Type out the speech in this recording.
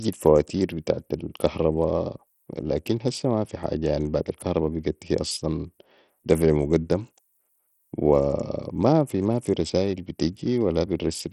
فواتير بتاعت الكهرباء لكن هسع مافي حاجه بعد الكهرباء بقيت هي اصلا دفع مقدم ومافي مافي رسائل بتجي ولا بنرسل